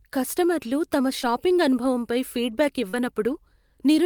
కస్టమర్లు తమ షాపింగ్ అనుభవంపై ఫీడ్బ్యాక్ ఇవ్వనప్పుడు